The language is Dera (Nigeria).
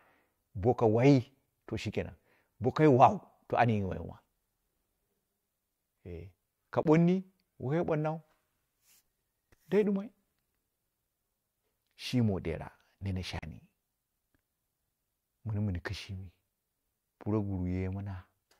boka wai to shikeman bo wakai wau to an yingɨmowon ma eh, ka bonni, bo wakai bonnou ɗei ɗumoi, shi muu dera nene shain mɨni mɨn kishimi proguru yemɨna